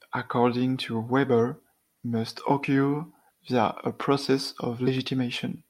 according to Weber, must occur via a process of legitimation.